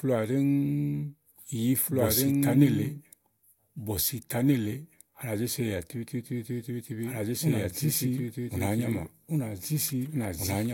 ìyì ifloà ɖɛ̀ɛ̀ bɔ̀si ta néle, à nà zo soá ìyì blì blì bɔ̀si ta néle ùnà zì ù nàá